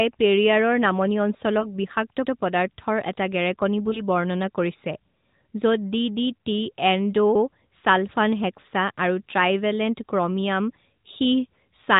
পেৰিয়াৰৰ নামনি অঞ্চলক বিষাক্ত পদাৰ্থৰ এটা গেৰেকনি বুলি বৰ্ণনা কৰিছে য'ত D D T endosulfan hexa আৰু ট্ৰাইভেলেণ্ট ক্ৰ'মিয়াম সীহ